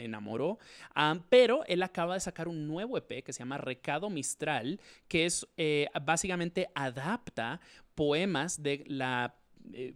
enamoró. Ah, pero él acaba de sacar un nuevo EP que se llama Recado Mistral, que es eh, básicamente adapta poemas de la eh,